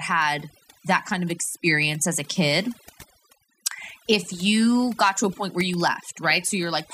had that kind of experience as a kid, if you got to a point where you left, right? So you're like